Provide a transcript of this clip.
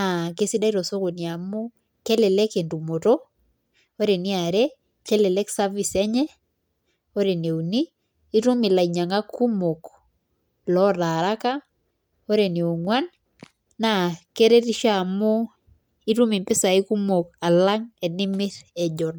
kesidai too sokoni naa kelelk entumoto koree eniaare naa kelelk service[]cs] enye koree ene uni naa itum ilainyak kumokloota araka koree ene onguan naa keretisho oleng alang tenimir ejon